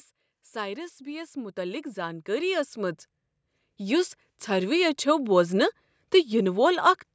Sirius B یس متعلق زانٛکٲری ٲسمٕژ ، یٗس ژھرِوٕیہ اچھو بوزنہٕ نہٕ ینہٕ وول اكھ